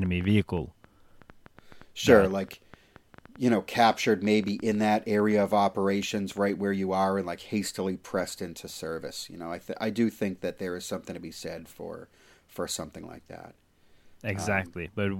enemy vehicle Sure, like you know, captured maybe in that area of operations, right where you are, and like hastily pressed into service. You know, I th- I do think that there is something to be said for for something like that. Exactly, um, but